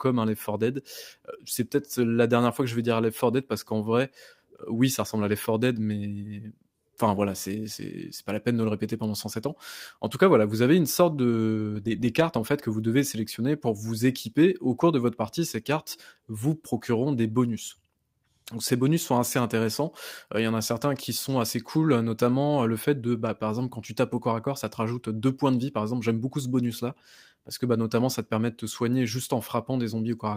comme un Left 4 Dead. Euh, c'est peut-être la dernière fois que je vais dire Left 4 Dead parce qu'en en vrai, euh, oui, ça ressemble à l'effort 4 Dead, mais Enfin voilà, c'est pas la peine de le répéter pendant 107 ans. En tout cas, voilà, vous avez une sorte de. Des, des, cartes en fait que vous devez sélectionner pour vous équiper. Au cours de votre partie, ces cartes vous procureront des bonus. Donc ces bonus sont assez intéressants. Euh, il y en a certains qui sont assez cool, euh, notamment euh, le fait de, bah, par exemple, quand tu tapes au corps à corps, ça te rajoute deux points de vie. Par exemple, j'aime beaucoup ce bonus-là, parce que bah, notamment ça te permet de te soigner juste en frappant des zombies au corps à